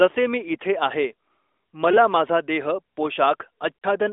जसे मी इथे आहे मला माझा देह पोशाख आच्छादन